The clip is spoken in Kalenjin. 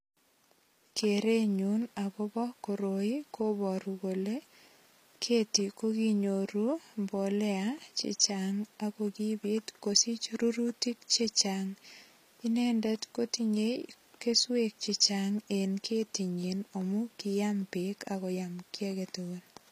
Kerenyun agobo koroi kobaru kole keti ko kinyor mbolea che chang ago kipit kosich rurutik chechang. Inendet kotinye keswek che chang en ketinyin amun kiyam beek ak koyam kiy agetugul.